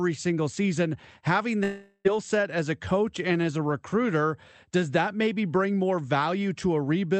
single season. Having skill set as a coach and as a recruiter, does that maybe bring more value to a rebuild